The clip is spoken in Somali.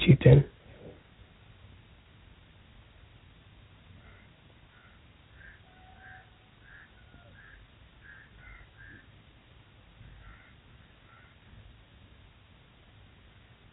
jitaan.